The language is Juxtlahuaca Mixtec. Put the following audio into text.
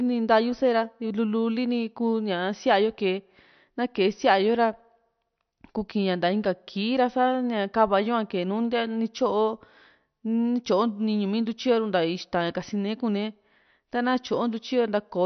ni ntayu sae´ra lulu li ni kuu sí´a yo kee na kee sí´a yo ra kuki ña nta inka kii ra sa+ ña kava yo´a kee nu ni tyontyoo niñu mi ntutyi a´ru nta ixta kasine kune ta´na tyo ntutyi yo ra ntakoyo